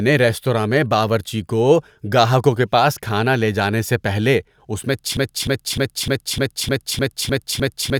نے ریستوراں میں باورچی کو گاہکوں کے پاس کھانا لے جانے سے پہلے اس میں چھینکتے